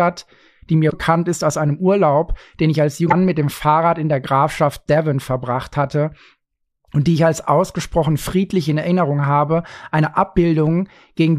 die mir bekannt ist aus einem Urlaub, den ich als junger Mann mit dem Fahrrad in der Grafschaft Devon verbracht hatte und die ich als ausgesprochen friedlich in Erinnerung habe, eine Abbildung, gegen